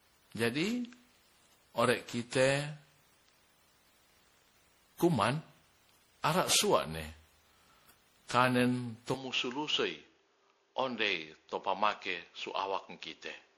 jadi ore kite kuman ara suane kanen tomusulu sei ondei to pamakei su awak kite